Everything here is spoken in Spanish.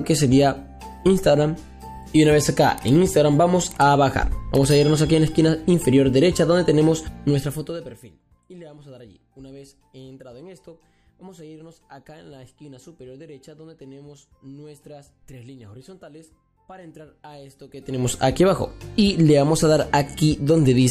que sería Instagram. Y una vez acá en Instagram vamos a bajar. Vamos a irnos aquí en la esquina inferior derecha donde tenemos nuestra foto de perfil. Y le vamos a dar allí. Una vez entrado en esto, vamos a irnos acá en la esquina superior derecha donde tenemos nuestras tres líneas horizontales para entrar a esto que tenemos aquí abajo y le vamos a dar aquí donde